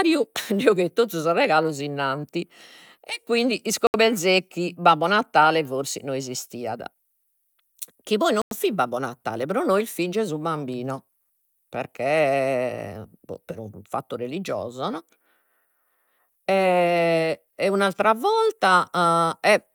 e nde 'ogheit totu sos regalos innanti, e quindi iscoperzeit chi Babbo Natale forsis no esistiat, chi poi no fit Babbo Natale, pro nois fit Gesù Bambino, perchè per un fatto religioso no, e un'altra volta, e